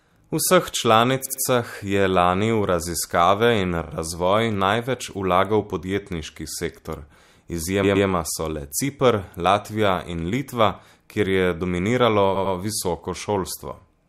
V vseh članicah je lani v raziskave in razvoj največ vlagal podjetniški sektor, izjema so le Ciper, Latvija in Litva, kjer je dominiralo visoko šolstvo.